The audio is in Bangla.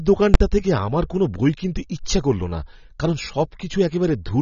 দোকানটা থেকে আমার কোনো বই কিনতে ইচ্ছা করল না কারণ সবকিছু একেবারে ধুলো